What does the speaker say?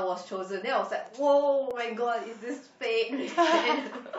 was chosen then I was like !wow! my god is this fate